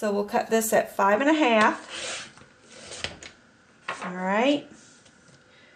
we'll cut this at five and a half. All right.